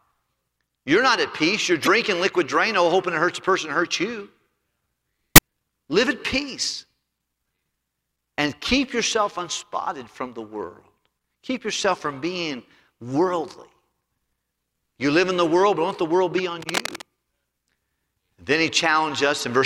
You're not at peace. You're drinking liquid Drano, oh, hoping it hurts the person who hurts you. Live at peace and keep yourself unspotted from the world. Keep yourself from being worldly. You live in the world, but don't let the world be on you. Then he challenged us in verse